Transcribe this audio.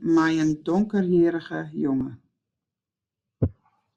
mei in donkerhierrige jonge.